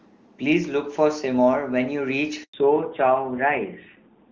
Please Look For Seymour when YOU REACH Soo Chow Rise